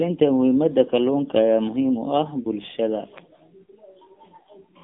muhiimadda kalluunka ayaa muhiim u ah bulshada.